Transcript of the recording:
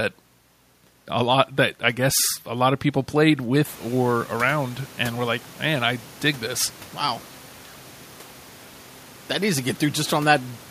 that a lot that I guess a lot of people played with or around, and were like, "Man, I dig this." Wow, that easy to get through just on that